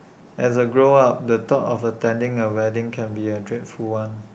as A grown up the thought of attending A wedding can be A dreadful one